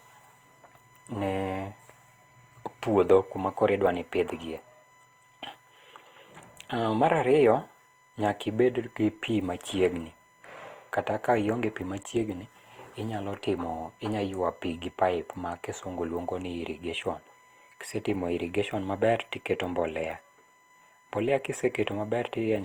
ni puodho, kuma koro idwani ipidhgiye. Mara ariyo, nyakibed gi pii machiegni, kata ka ionge pii machiegni inyalo timo, inya yua pii gi pipe ma kisungu luongo ni irrigation. kisetimo irrigation maber, tiketo mbolea. Mbolea kiseketo maber ti